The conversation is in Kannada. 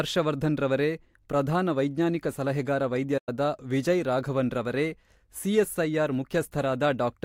ಹರ್ಷವರ್ಧನ್ ರವರೇ ಪ್ರಧಾನ ವೈಜ್ಞಾನಿಕ ಸಲಹೆಗಾರ ವೈದ್ಯರಾದ ವಿಜಯ್ ರಾಘವನ್ ರವರೇ ಸಿಎಸ್ಐಆರ್ ಮುಖ್ಯಸ್ಥರಾದ ಡಾ.